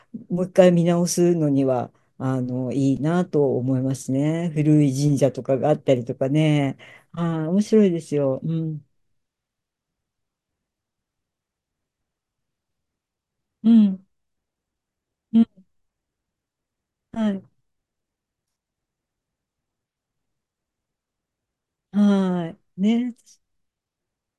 もう一回見直すのにはあのいいなと思いますね。古い神社とかがあったりとかね。はい、面白いですよ。うん、うん、うん、はい、はい、ね、